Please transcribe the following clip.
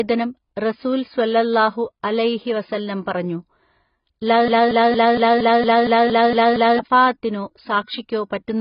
നിവേദനം, റസൂൽ സ്വല്ലള്ളാഹു അലയിഹി വസല്ലം പറഞ്ഞു, ലഅ്നത്ത് ശഫാഅത്തിനോ സാക്ഷിക്കോ